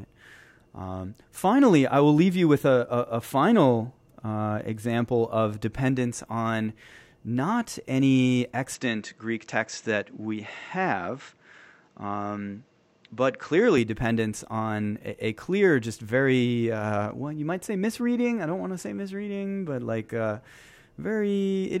Um, finally, I will leave you with a, a, a final uh, example of dependence on not any extant Greek text that we have. Um, but clearly dependence on a, a clear, just very, uh, well, you might say misreading. I don't want to say misreading, but like a uh, very